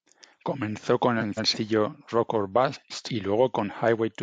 Comenzó con el sencillo Rock or Bust y luego con Highway to